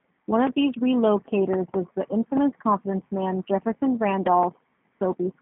One of these relocators was the infamous confidence man Jefferson Randolph "Soapy"